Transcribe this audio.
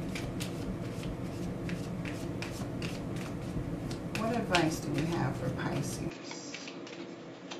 What advice do we have for Pisces?